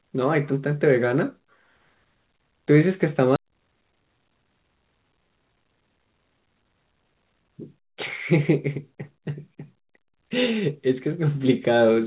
no hay tanta gente vegana, tú dices que está mal. Es que es complicado,